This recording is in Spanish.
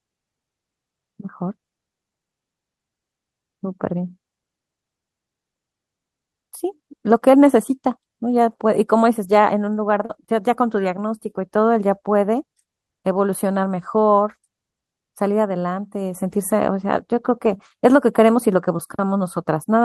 mejor, súper bien. Sí, lo que él necesita, ¿no? Ya puede, y como dices, ya en un lugar, do- ya, ya con tu diagnóstico y todo, él ya puede evolucionar mejor, salir adelante, sentirse, o sea, yo creo que es lo que queremos y lo que buscamos nosotras, nada